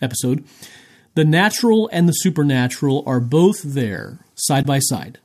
episode. The natural and the supernatural are both there, side by side.